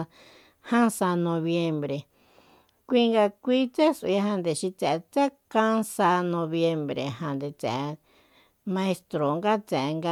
jan sa nobiembre kui nga kuitsé s'uijande xi tse'etsé kan sa nobiembrejande tse'e maistro nga tse'e